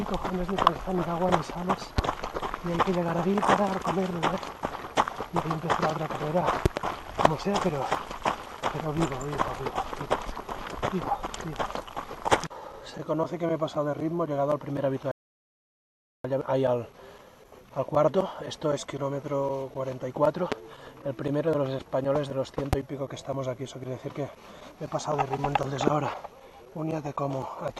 cojones, ni cabeza, ni agua, ni salas. Y hay que llegar a para comer, Y empezar otra carrera, como sea, pero, vivo, vivo, vivo, vivo, vivo, vivo. Se conoce que me he pasado de ritmo, he llegado al primer habitual, ahí al al cuarto, esto es kilómetro 44, el primero de los españoles de los ciento y pico que estamos aquí, eso quiere decir que he pasado de ritmo entonces ahora un de como aquí